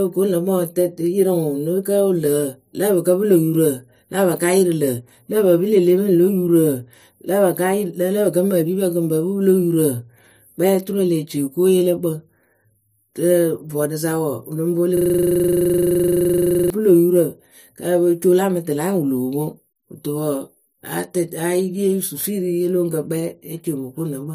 ko nǝ kpǝŋ yɩrɩ ŋwʊ kǝ́ wɨ lǝ ǝǝ lǝh pǝ kǝ pɨ lö yurǝ lah pa ka yɩrɩ lǝ̈ lǝh pǝ pɨ lë lee peni yurǝ?. Lǝh ka yɩ lǝ lǝh pǝ kǝ mǝ epipǝ kɨ ŋ pǝ pɨ pɨlo yurǝ. kpɛŋ oturu e leh ci oko ye lǝ kpǝŋ Rɨ vɔɔɖǝ sa wɔɔ wɨ lɨŋ poŋ o lo pɨ lö yurǝ kɨ o po coolɨ a mɨ tɛlɩ anyɩŋ wɨ loo poŋ Kɨto wɔɔ, yee susui rɨ ye lo oŋuŋkǝ kpɛ ée ci o mɨ ko nǝ kpǝŋ.,